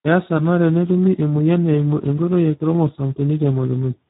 keasa ena tenetumi emoyian eimu enkoitoi e chromosome teneitiamakinoi.